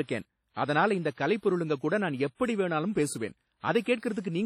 வந்திருக்கேன், அதனால இந்தக் கலைப்பொருளுங்க கூட நான் எப்படி வேணாலும் பேசுவான், அதைக் கேட்கிறதுக்கு